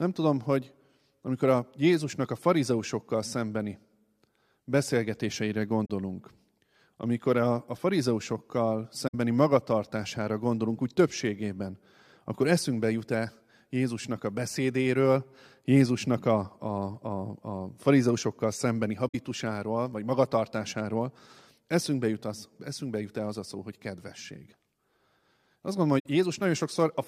Nem tudom, hogy amikor a Jézusnak a farizeusokkal szembeni beszélgetéseire gondolunk, amikor a, a farizeusokkal szembeni magatartására gondolunk, úgy többségében, akkor eszünkbe jut-e Jézusnak a beszédéről, Jézusnak a, a, a, a farizeusokkal szembeni habitusáról, vagy magatartásáról, eszünkbe jut, az, eszünkbe jut e az a szó, hogy kedvesség. Azt gondolom, hogy Jézus nagyon sokszor a